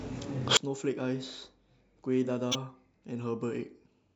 Snowflake Ice Kueh Dadar and Herbal Egg